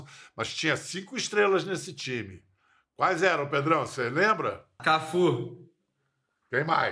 mas tinha cinco estrelas nesse time. Quais eram, Pedrão? Você lembra? Cafu. Quem mais?